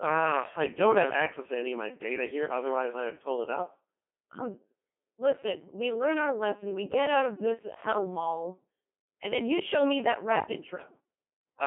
uh, I don't have access to any of my data here. Otherwise, I would pull it up. Um, listen, we learn our lesson. We get out of this hell mall, and then you show me that rap intro.